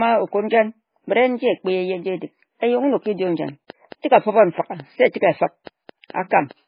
o-kun-jen, en-nji edik, ekpi-jan nji edik? Tik ofeb-bon-n-faegha, se tik efeb akam.